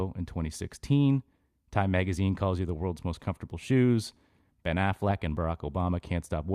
in 2016. Time magazine calls you the world's most comfortable shoes. Ben Affleck and Barack Obama can't stop